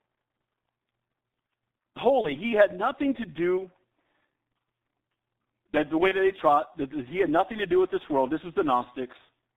holy, he had nothing to do that the way that they taught that he had nothing to do with this world this was the gnostics